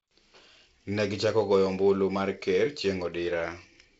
Ne gichako goyo ombulu mar Ker chieng' Odira